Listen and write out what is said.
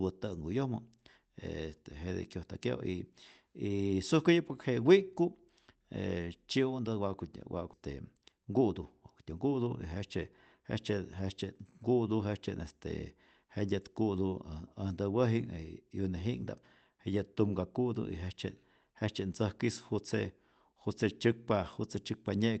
ta'nhkuyojmä eeste jete kyojtakye'u y y sujkäyu'kap je wik'ku' e tzyi'u'ntä wa'kutyä wa'kutyä este nku'tu wa'kutyä nku'tu, y jejtzye jejtzyet jejtzyet nku'tu jejtzyet este jentyä't ku'tu äj äj ntäwäji'k y 'yuneji'knhta'p, jentyät tumka ku'tu y jejtzye't jejtzye't ntzäjkisu jutze' jutze tzyäkpa jutze tzyäkpa